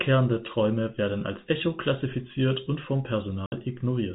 Wiederkehrende Träume werden als Echo klassifiziert und vom Personal ignoriert.